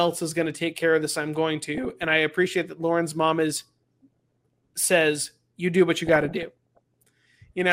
else is going to take care of this i'm going to and i appreciate that lauren's mom is says you do what you got to do you know